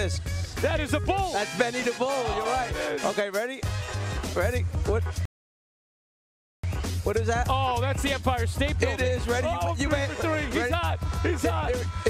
this? That is a bull. That's Benny the bull. You're oh, right. Okay, ready? Ready? What? What is that? Oh, that's the Empire State Building. It is. Ready? Oh, you, made it for three. Ready? He's hot. He's hot. Here,